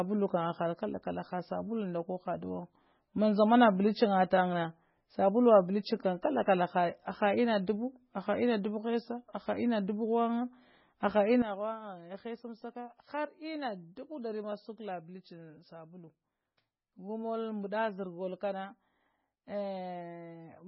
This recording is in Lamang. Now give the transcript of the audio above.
Saɓulu kam hahaɗe ƙalaƙala haha saɓulunda ƙoh haɗuwo, ma zama na bleaching na tangah na sabuluwo bleaching kam kala kala haha inna duɓu taka haha inna duɓu hessa aha inna duɓu gɦunga aha inna gɦung an hanga ahar inna hessam saka har inna dubu dari ma shukowo alla bleaching saɓulu gu mollowo mbadda zarowo ƙanna